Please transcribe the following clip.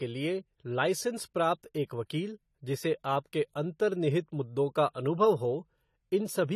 के लिए लाइसेंस प्राप्त एक वकील, जिसे आपके अंतर्निहित मुद्दों का अनुभव हो, इन सभी